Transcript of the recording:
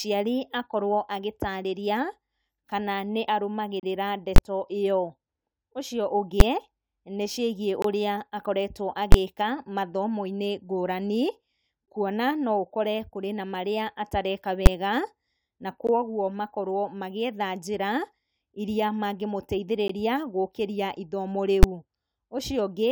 mũciari akorwo agĩtarĩria kana nĩ arũmagĩrĩra ndeto ĩyo. Ũcio ũngĩ nĩ ciĩgiĩ ũrĩa akoretwo agĩka mathomo-inĩ ngũrani kuona no ũkore kũrĩ na marĩa atareka wega, na kuũguo makorwo magĩetha njĩra iria mangĩmũteithĩrĩria gũkĩria ithomo rĩu. Ũcio ũngĩ